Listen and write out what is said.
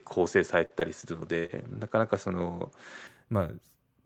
構成されたりするので、なかなかその、まあ、